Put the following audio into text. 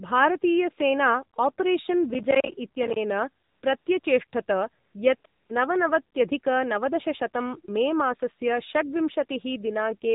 भारतीयसेना operation Vijay इत्यनेन प्रत्यचेष्टत, यत् नवनवत्यधिक नवदशशतं मे मासस्य षड्विंशतिः दिनाङ्के